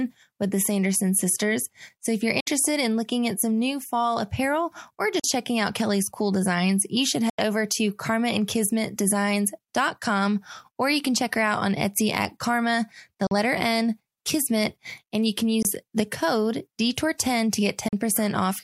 with the Sanderson sisters. So if you're interested in looking at some new fall apparel or just checking out Kelly's cool designs, you should head over to karmaandkismetdesigns.com or you can check her out on Etsy at karma, the letter N, kismet, and you can use the code detour10 to get 10% off